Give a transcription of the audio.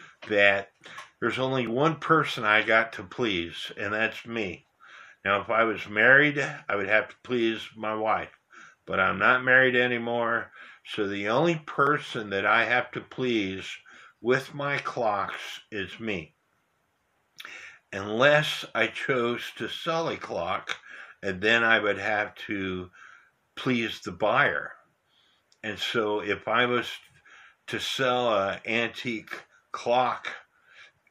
that there's only one person I got to please, and that's me. Now, if I was married, I would have to please my wife, but I'm not married anymore. So the only person that I have to please with my clocks is me. Unless I chose to sell a clock, and then I would have to please the buyer. And so if I was to sell an antique clock